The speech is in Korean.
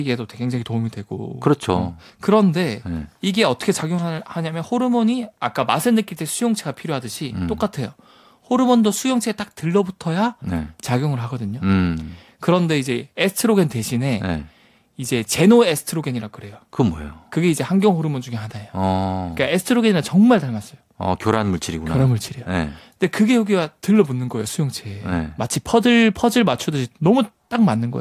굉장히 도움이 되고. 그렇죠. 음. 그런데 네. 이게 어떻게 작용하냐면 호르몬이 아까 맛을 느낄 때 수용체가 필요하듯이 음. 똑같아요. 호르몬도 수용체에 딱 들러붙어야 네. 작용을 하거든요. 음. 그런데 이제 에스트로겐 대신에 네. 이제 제노 에스트로겐이라 고 그래요. 그 뭐예요? 그게 이제 환경 호르몬 중에 하나예요. 어. 그러니까 에스트로겐이랑 정말 닮았어요. 어, 교란 물질이구나. 교란 물질이요 네. 근데 그게 여기가 들러붙는 거예요, 수용체에. 네. 마치 퍼즐 퍼즐 맞추듯이 너무 딱 맞는 거예요.